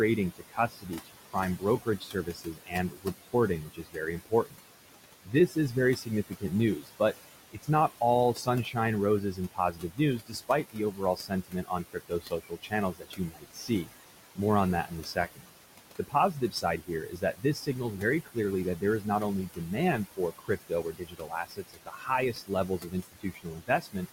trading to custody to prime brokerage services and reporting, which is very important. This is very significant news, but it's not all sunshine, roses, and positive news, despite the overall sentiment on crypto social channels that you might see. More on that in a second. The positive side here is that this signals very clearly that there is not only demand for crypto or digital assets at the highest levels of institutional investment,